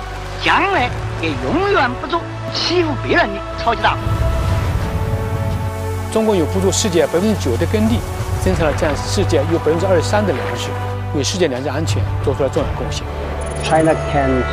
将来也永远不做欺负别人的超级大国。中国有不足世界百分之九的耕地，生产了占世界有百分之二十三的粮食，为世界粮食安全做出了重要贡献。China can